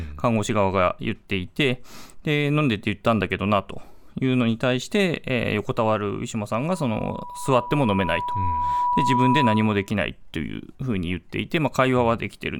看護師側が言っていて、で飲んでって言ったんだけどなと。いうのに対して、えー、横たわる石間さんがその座っても飲めないと、うん、で自分で何もできないというふうに言っていて、まあ、会話はできてる